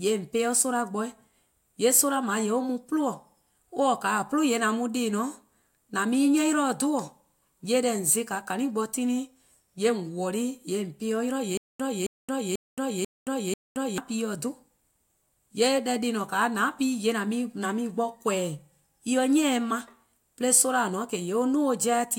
:on po-ro 'de soma' bo. :yee' soma' :dao' or mu 'plun, :mor or :taa 'plun, :yee' dih :eh :ne-a 'o :an mu 'o en 'ni 'yli-dih :dhe, :yee' deh :on za-a :kani' bo klehkpeh, :yee' :on worlor-ih, :yee' :on po-ih 'de 'yli, :yee' :nane' ken-dih dhe. :yee' deh dih :ne-a 'o :nane' 'i :yee' :an mu-ih bo :korn-dih en 'ye ni-dih ma, :yee' soma' :or :ne-a 'o :k e :yee' or 'duo' or 'jeh-a ti,